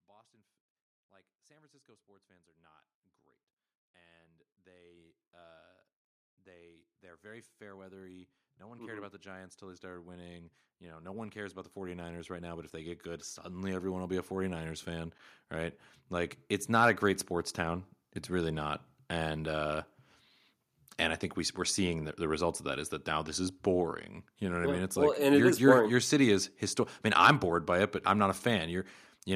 Boston, like San Francisco sports fans, are not great, and they uh, they they're very fair weathery. No one cared mm-hmm. about the Giants till they started winning. You know, no one cares about the 49ers right now, but if they get good, suddenly everyone will be a 49ers fan, right? Like it's not a great sports town. It's really not. And uh, and I think we, are seeing the, the, results of that is that now this is boring. You know what I mean? It's well, like it your, your, your, city is historic. I mean, I'm bored by it, but I'm not a fan. You're, you